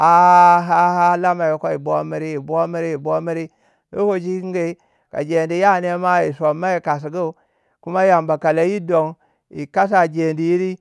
har- ha- ha lama yoko, yibo miri yi bo miri yi bo miri lokaci kinge ka jeni ya ne ma yi somma yi kasgu kuma yamba kala yiri don, yi kasa jedi yiri